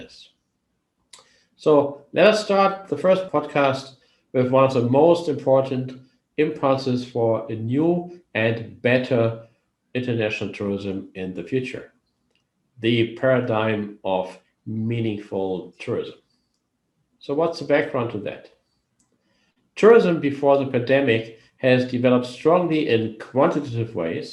leaders. So let us start the first podcast with one of the most important impulses for a new and better international tourism in the future the paradigm of meaningful tourism. So, what's the background to that? Tourism before the pandemic has developed strongly in quantitative ways,